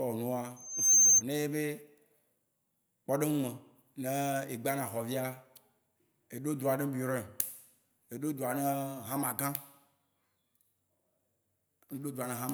dɔwɔnu wóa, wó sugbɔ. Nenyi be, kpɔɖeŋu me, ne egbã na xɔ fia, eɖo droit ne burin, eɖo droit ne hãma gã, eɖo droit ne hãma